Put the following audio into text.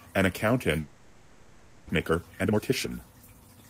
an accountant, bookmaker and a mortician.